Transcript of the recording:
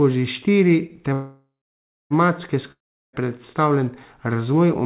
Skozi štiri tematske predstavljen razvoj